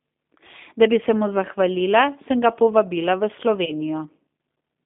Da bi se mu zahvalila, sem ga povabila v Slovenijo.